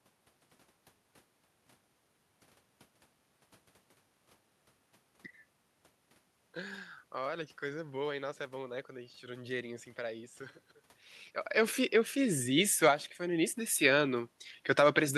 Olha, que coisa boa, hein? Nossa, é bom, né? Quando a gente tira um dinheirinho assim pra isso. Eu, eu, fi- eu fiz isso, acho que foi no início desse ano, que eu tava precisando